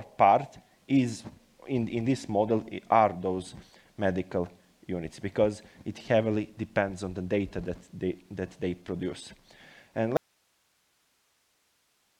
part is, in, in this model, are those medical units, because it heavily depends on the data that they, that they produce. And EEG